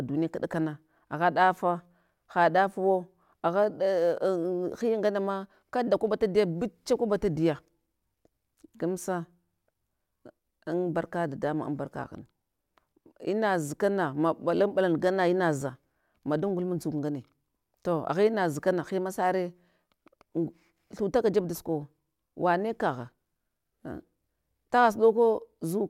duniya kɗakana, agha ɗafa haɗafuwa, agha hiya angana ma kada kwaɓa tadufa becha kwaɓa tadiya, gamsa, an barka dadamun an barkathun, ei inazkana ma ɓalan ɓalal gana maza, mada ngulma ndzuk ngane to agha mazkana hiya masare un thutaka jeb da sukuwo, wane kagha an tagha suɗoko